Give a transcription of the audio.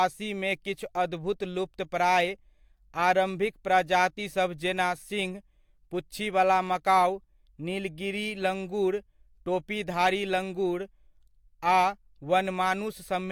आवासीमे किछु अद्भुत लुप्तप्राय आरम्भिक प्रजातिसभ जेना सिंह पु्च्छीवला मकाउ, नीलगिरी लङ्गुर, टोपीधारी लङ्गुर आ वनमानुष